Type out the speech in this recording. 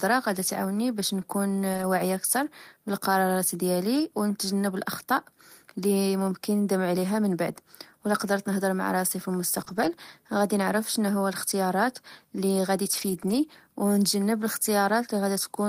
غادي تعاونني باش نكون واعية كثر بالقرارات ديالي ونتجنب الأخطاء اللي ممكن نندم عليها من بعد. وإلى قدرت نهضر مع راسي فالمستقبل، غادي نعرف شنو هي الاختيارات اللي غادي تفيدني ونتجنب الإختيارات لغدا تكون